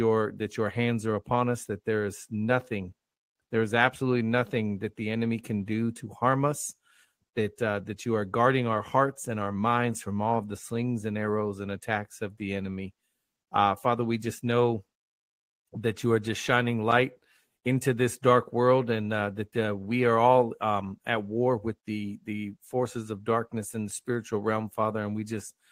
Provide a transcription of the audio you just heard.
your that your hands are upon us, that there is nothing, there is absolutely nothing that the enemy can do to harm us, that uh, that you are guarding our hearts and our minds from all of the slings and arrows and attacks of the enemy. Uh, Father, we just know that you are just shining light into this dark world, and uh, that uh, we are all um, at war with the the forces of darkness in the spiritual realm, Father. And we just